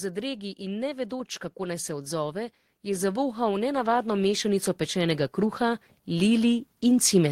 zadregi in ne vedoč, kako naj se odzove, je zavohal nenavadno mešanico pečenega kruha, lilij in cimeta.